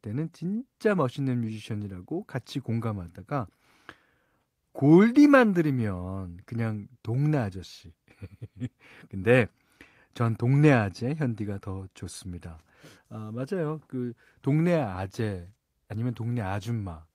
때는 진짜 멋있는 뮤지션이라고 같이 공감하다가 골디만 들으면 그냥 동네 아저씨. 근데 전 동네 아재 현디가 더 좋습니다. 아, 맞아요. 그 동네 아재 아니면 동네 아줌마.